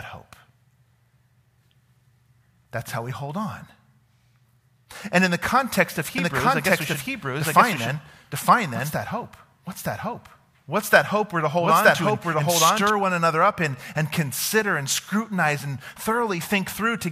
hope. That's how we hold on. And in the context of Hebrews, I guess we should define then what's that hope? What's that hope we're to hold on to and, and stir one another up in and consider and scrutinize and thoroughly think through